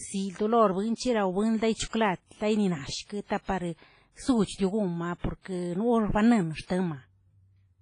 chindolor wincherawin laychoklad tayninallshkita par suchsogunma porke nool xbaneman xteman.